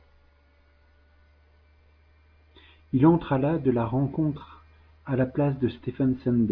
Il entre à la de la rencontre, à la place de Stephen Sunday.